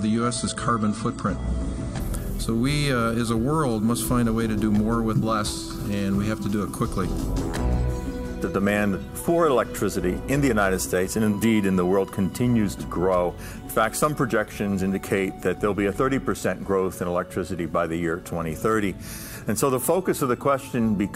the U.S.'s carbon footprint. So we, uh, as a world, must find a way to do more with less, and we have to do it quickly the demand for electricity in the United States and indeed in the world continues to grow. In fact, some projections indicate that there'll be a 30% growth in electricity by the year 2030. And so the focus of the question